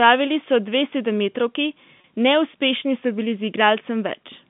Zapravili so dve sedemmetrovki, neuspešni so bili z igralcem več.